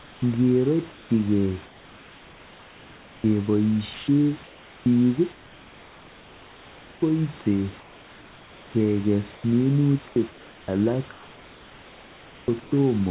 ngerotchigei keboisie biik koite kekes minutik alak kotomo